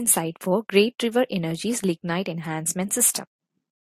site for Great River Energy's Lignite Enhancement System.